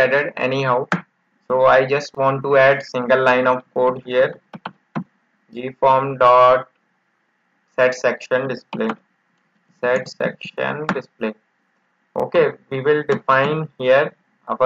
added anyhow so I just want to add single line of code here gform dot set section display set section display okay we will define here